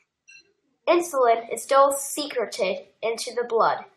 Insulin is still secreted into the blood